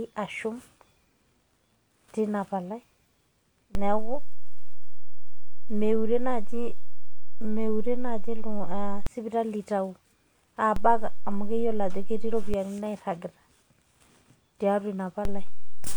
ashum tina palai, neeku meure naji meure naji sipitali aitau. Abak amu keyiolo ajo ketii iropiyiani nairragita tiatua inapalai.